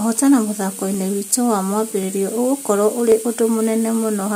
Kũhotana mũthakoinĩ witũ wa mwambĩrĩrio ũgũkorwo ũrĩ ũndũ mũnene mũno